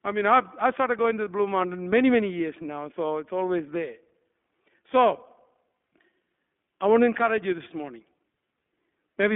I mean, I've, I've started going to the Blue Mountain many, many years now, so it's always there. So, I want to encourage you this morning. Maybe